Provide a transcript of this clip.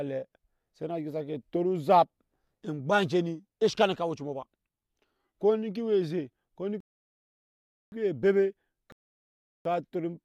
gyɔɔ sake tot ozap emgba enje eshat lo nu oŋke aweci mbɔ ba ko nu kuwe eze ko nu kuwe ebebe ko tot